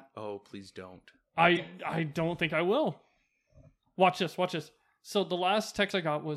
Oh, please don't. I I don't think I will. Watch this, watch this. So the last text I got